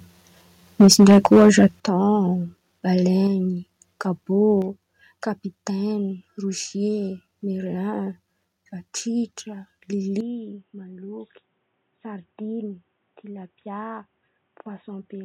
misy ndraiky koa ôhatra ton, balainy, kabô, kapitainy, rozie, merlàn, Lilia, maloky, sardiny, tilapia, poason